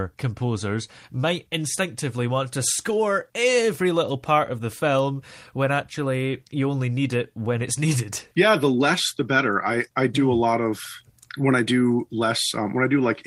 composers might instinctively want to score every little part of the film when actually you only need it when it's needed yeah the less the better i i do a hmm. lot of when i do less um, when i do like